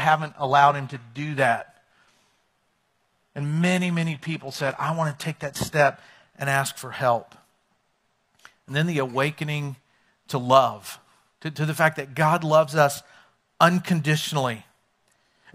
haven't allowed Him to do that. And many, many people said, I want to take that step and ask for help. And then the awakening to love, to, to the fact that God loves us unconditionally.